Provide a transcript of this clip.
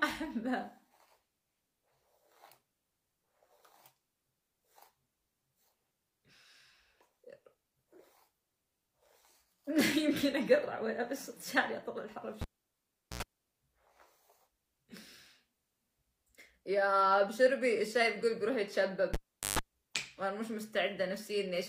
احبها يمكن اقرع ولا ابسط شعري اطلع الحرف يا بشربي الشاي بقول بروح يتشبب وانا مش مستعده نفسيا اني